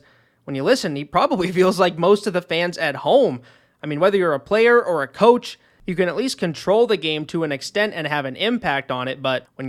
when you listen, he probably feels like most of the fans at home. I mean, whether you're a player or a coach, you can at least control the game to an extent and have an impact on it. But when